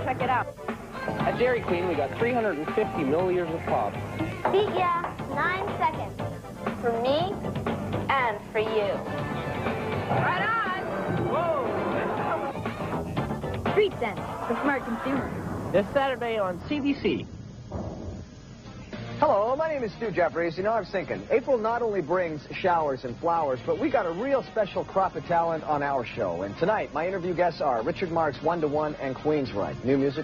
check it out. At Dairy Queen, we got 350 milliliters of pop. Beat ya, nine seconds. For me, and for you. Right on! Whoa! Street Cents, the smart consumer. This Saturday on CBC. Hello, my name is Stu Jeffries. You know, I'm thinking, April not only brings showers and flowers, but we got a real special crop of talent on our show. And tonight, my interview guests are Richard Marx, One to One, and Queensryche. New music